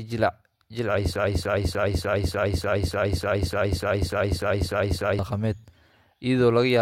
jilcayso. dhaqameed, iyadoo laga